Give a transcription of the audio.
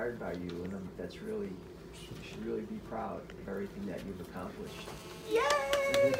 by you, and I'm, that's really be proud of everything that you've accomplished. Yay! so,